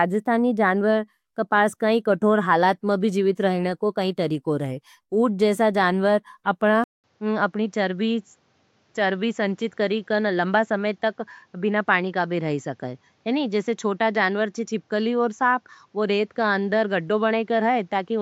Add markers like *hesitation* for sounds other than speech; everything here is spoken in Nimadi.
रेगीस्तानी जानवर के पास कठोर हालात में भी जीवित रहने को कई तरीको रहे। ऊंट जैसा जानवर अपना *hesitation* अपनी चर्बी संचित करी के ने लंबा समय तक बिना पानी का भी रही सकै। जैसे छोटा जानवर छे छिपकली और साँप, वो रेत का अंदर गड्ढों बने कर रहे। ताकि